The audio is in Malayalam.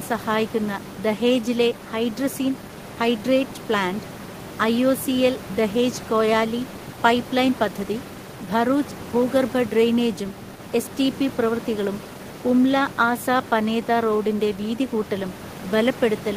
സഹായിക്കുന്ന ദഹേജിലെ hydrazine hydrate plant, IOCL Dahej Koyali pipeline പദ്ധതി, ഭറൂച്ച് ഭൂഗർഭ ഡ്രെയിനേജും എസ്ടിപി പ്രവൃത്തികളും, ഉംല്ല ആസാ പനേത റോഡിന്റെ വീതികൂട്ടലും ബലപ്പെടുത്തലും